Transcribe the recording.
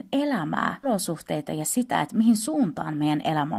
elämää olosuhteita ja sitä, että mihin suuntaan meidän elämä